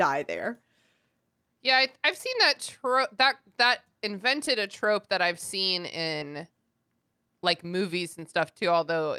die there. Yeah, I, have seen that trope. That that invented a trope that I've seen in like movies and stuff too. Although